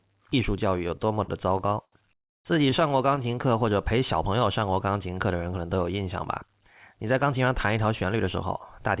艺术教育有多么的糟糕。自己上过钢琴课或者陪小朋友上过钢琴课的人可能都有印象吧？你在钢琴上弹一条旋律的时候，大体